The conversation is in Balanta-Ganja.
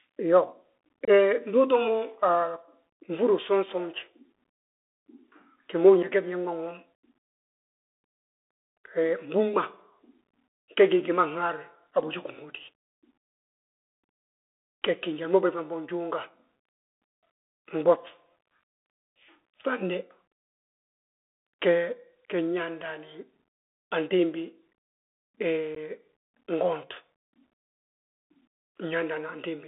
Iyoo, he ndu utoo mo a nfúri gsoonsoonj, gi ma húrin yaa ge biñaŋ ma nwom. Hee gbúŋ ma, ge gí gima nharre a boji ginhódi, gee gí njali ma ubiiŧam bo gjuunga, nɓof, fande, ge nñaa ndaani antimbi hee ngont, win ñaa ndaani antimbi